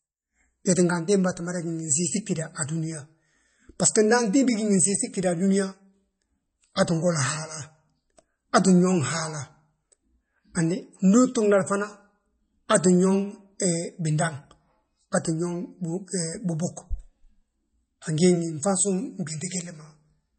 Wee tínga antimbi maa mmada gí ngi nsiisi gtída a dúniyaa. Bbasgo nda antimbi gí ngi nsiisi gtída a dúniyaa, aa ttin goli Haala, aa ttin yooŋ Haala, handu ndu tuugnali fana, aa ttin yooŋ he bindaŋ, aa ttin yooŋ bibúg. Angí ngi nfansúŋ ginɓinti gilli ma